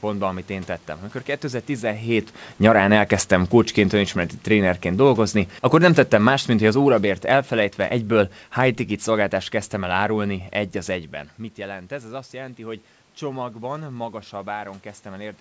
pontba, amit én tettem. Amikor 2017 nyarán elkezdtem kócsként, önismereti trénerként dolgozni, akkor nem tettem más, mint hogy az órabért elfelejtve egyből high ticket szolgáltást kezdtem el árulni egy az egyben. Mit jelent ez? Ez azt jelenti, hogy csomagban magasabb áron kezdtem el